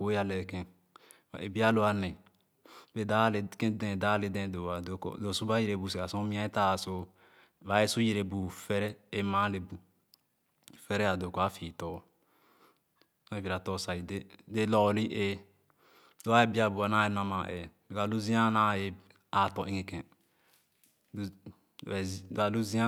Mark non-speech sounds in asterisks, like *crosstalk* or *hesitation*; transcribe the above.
kuɛ a lee kèn ba èbu a lo a ne bee daah aee kèn dēē daah le dee doo doo kor sor ba yerebu sega sor mua a fààh ba bee sor yere bu fɛrɛ a maa Le bu fɛrẹ a doo kor a fii loh sor a fiira foh sa idɛ ye lorlee ee lua bia bua naa wɛɛ lu na maa eeh because alu zia a naa bee aatɔ̃ enghekèn *hesitation* that is lu alu Zia